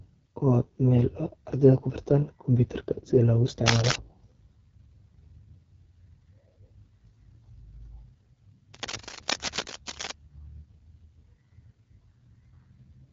waa meel ardayda kubartan compiutarka sida looguisticmaalo.